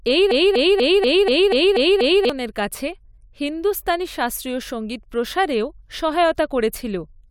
এটি জনসাধারণের কাছে হিন্দুস্তানি শাস্ত্রীয় সঙ্গীত প্রসারেও সহায়তা করেছিল।